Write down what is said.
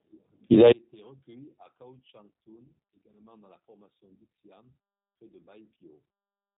Il a été recueilli à Kaoshangtun, également dans la formation d'Yixian, près de Beipio.